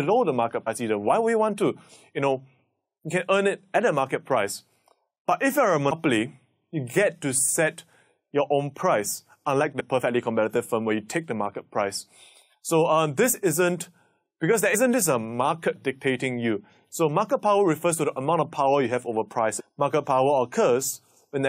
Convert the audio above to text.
below the market price either. Why would you want to? You know, you can earn it at the market price. But if you're a monopoly, you get to set your own price, unlike the perfectly competitive firm where you take the market price. So uh, this isn't, because there isn't this a uh, market dictating you. So market power refers to the amount of power you have over prices. Market power occurs when